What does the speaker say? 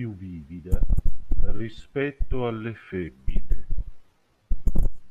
vivida rispetto alle femmine.